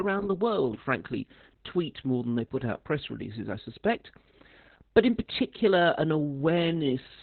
around the world, frankly, tweet more than they put out press releases, I suspect. But in particular, an awareness